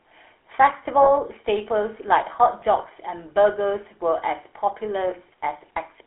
festival staples like hot dogs and burgers were as popular's as